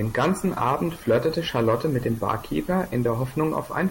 Den ganzen Abend flirtete Charlotte mit dem Barkeeper in der Hoffnung auf ein